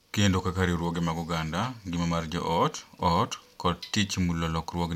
Kendo kaka riwruoge mag oganda, ngima mar jo ot, ot, kod tich mulo lokruogni.